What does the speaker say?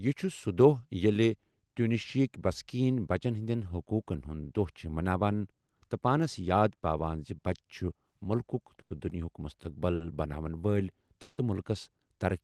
یہِ چُھ سُہ دۄہ ییٚلہِ ٹیٛونِشیاہٕکہِ بسکیٖن بَچن ہِنٛدین حٔقوٗقن ہُنٛد دوہ چھِ مناوان تہٕ پانس یاد پاوان زِ بَچہٕ چھِ مُلکُک تہٕ دُنیاہُک مُستقبِل بَناون وٲلۍ تہٕ مٗلكس ترقی